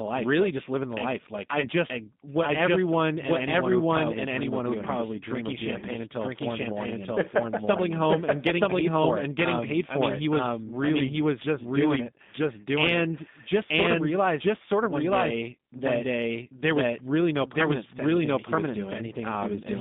really just living the life. Like I just what everyone and anyone would probably dream of doing mm. just drinking champagne until four in the morning and stumbling home and getting paid for it um i mean he was really just doing it and just sort of realized one day that there was really no permanence to anything that he was doing um and